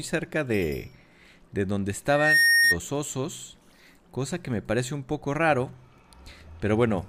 cerca de, de donde estaban los osos, cosa que me parece un poco raro, pero bueno,